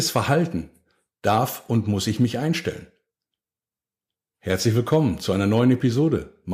Verhalten darf und muss ich mich einstellen? Herzlich willkommen zu einer neuen Episode.